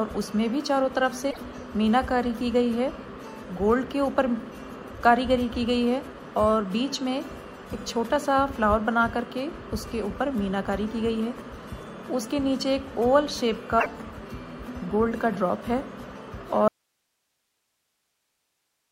और उसमें भी चारों तरफ से मीनाकारी की गई है गोल्ड के ऊपर कारीगरी की गई है और बीच में एक छोटा सा फ्लावर बना करके उसके ऊपर मीनाकारी की गई है उसके नीचे एक ओवल शेप का गोल्ड का ड्रॉप है और का